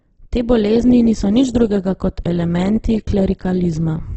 Te bolezni niso nič drugega kot elementi klerikalizma.